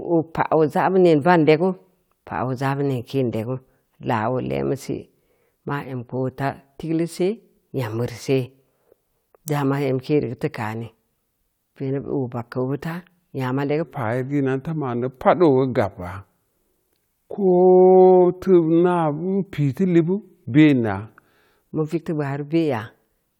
oo pa’ oo ja’ mu neen vaan legu, pa’oo ja’ mu neen keen legu lad oo le’mu si, maa em keu oota, tigeulu see nyam beureu see, daama emke reu teu kaani veneb oo bag keu obu ta, nyama legu paaye ina nteu ma’n neu pad oo geu gabba, kooo ina n pii teu libu, be’n naa, mu veug teu gbaaru beya,